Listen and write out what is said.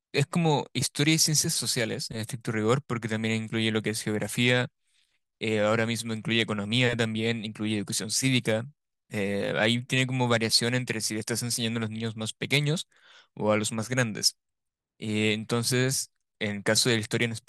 es como historia y ciencias sociales, en estricto rigor, porque también incluye lo que es geografía, eh, ahora mismo incluye economía también, incluye educación cívica. eh, ahí tiene como variación entre si le estás enseñando a los niños más pequeños o a los más grandes. Eh, entonces, en caso de la historia en